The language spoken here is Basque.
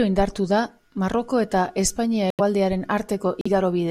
indartu da Maroko eta Espainia hegoaldearen arteko igarobidea.